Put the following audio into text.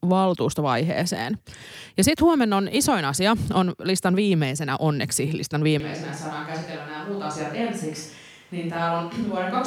valtuustovaiheeseen. Ja sitten huomenna on isoin asia, on listan viimeisenä onneksi, listan viimeisenä, että saadaan käsitellä nämä muut asiat ensiksi, niin täällä on vuoden